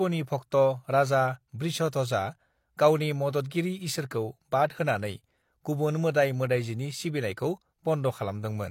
शिवनि भक्ट' राजा वृषध्वजआ गावनि मददगिरि ईसोरखौ बाद होनानै गुबुन मोदाय-मोदायजोनि सिबिनायखौ बन्द' खालामदोंमोन।"